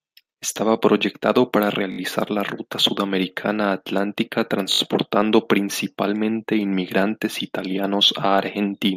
Estaba proyectado para realizar la ruta sudamericana atlántica transportando principalmente inmigrantes italianos a Argentina.